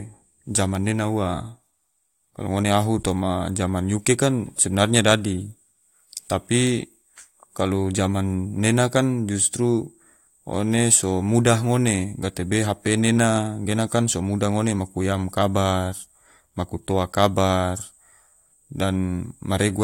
zaman nena ua kalo ngone ahu toma zaman yuke kan sebenarnya dadi, tapi kalo zaman nena kan justru ene so mudah ngone, gatebe hp nena, gena kan so mudah ngone maku yam kabar, maku toa kabar, dan maregu